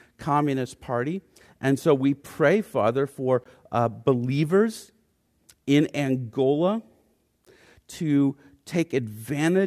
Communist Party. And so we pray, Father, for uh, believers in Angola to take advantage